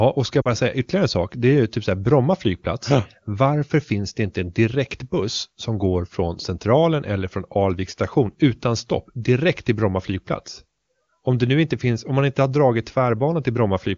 och ska jag bara säga ytterligare en sak, det är ju typ så här Bromma flygplats. Ja. Varför finns det inte en direktbuss som går från Centralen eller från Alvik station utan stopp direkt till Bromma flygplats? Om det nu inte finns, om man inte har dragit tvärbanan till Bromma